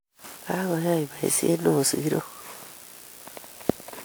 Kagoyey boisiet ne o sigiroik